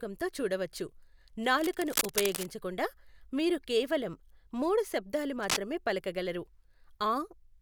చూడవచ్చు, నాలుకను ఉపయోగించకుండా మీరు కేవలం మూడు శబ్దాలు మాత్రమే పలకగలరు ఆఁ